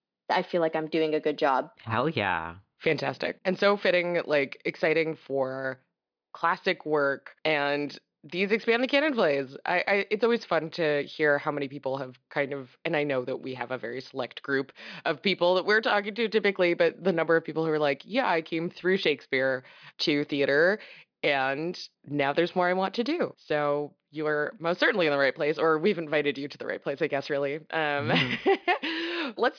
I feel like I'm doing a good job. Hell yeah. Fantastic. And so fitting, like exciting for classic work and these expand the canon plays. I, I, it's always fun to hear how many people have kind of, and I know that we have a very select group of people that we're talking to typically, but the number of people who are like, yeah, I came through Shakespeare to theater and now there's more I want to do. So you're most certainly in the right place, or we've invited you to the right place, I guess, really. Um, mm-hmm. Let's